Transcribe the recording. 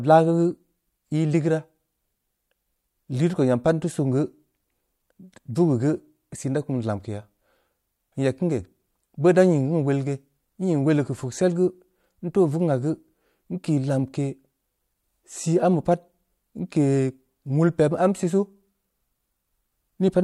lageu ko ii ligeuraa, ligeud ko nyam geu pat nteu sugn gu, vug ya geu, sin da kum lamkeya, nyeg beungeh, beu dan nying beun wol geh. nying wol yi keu puksel geu, ntoh vug naa geu, nki lamke, sii ambe pat, nkii nwull pep am sisuu, nii pat